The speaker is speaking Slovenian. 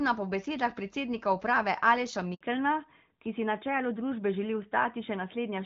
po besedah predsednika uprave Aleša Mikelna, ki si na čelu družbe želi ostati še naslednja